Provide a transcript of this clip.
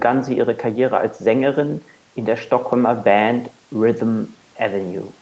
begann sie ihre Karriere als Sängerin in der Stockholmer Band "Rhythm Avenue".